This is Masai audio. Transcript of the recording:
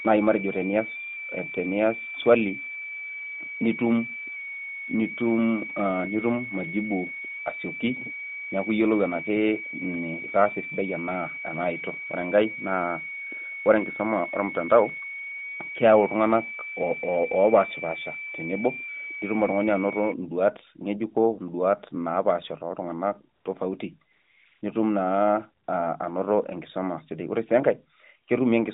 naaji matejo tenias swali, nitum majibu asioki, niaku iyiolou enaa itaasa esidai enaa eitu. Oore enkae naa oore enkisoma ormutandao, keyau iltung'anak opaashopaasha tenebo, nitum oltung'ani anoto in'duaat ng'ejuko in'duat napaasha toltung'anak tofauti, nitum naa anoto enkisoma sidai. Oore sii enkae ketumi